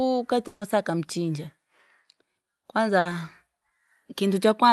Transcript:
Kati nosaka mchinja, kwanza kintu chakwanza